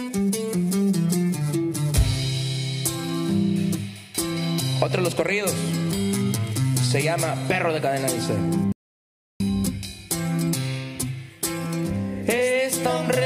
Otro de los corridos se llama Perro de Cadena Dice. Está un